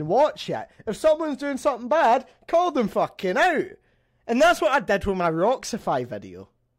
watch it. If someone's doing something bad, call them fucking out. And that's what I did with my Roxify video.